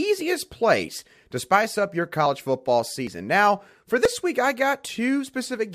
easiest place to spice up your college football season. Now, for this week, I got two specific